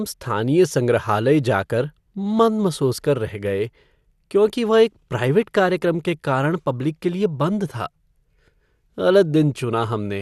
स्थानीय संग्रहालय जाकर मन मसोस कर रह गए क्योंकि वह एक प्राइवेट कार्यक्रम के कारण पब्लिक के लिए बंद था। गलत दिन चुना हमने